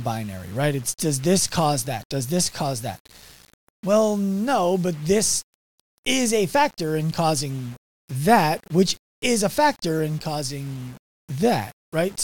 binary, right? It's does this cause that? Does this cause that? Well, no, but this is a factor in causing that, which is a factor in causing that, right?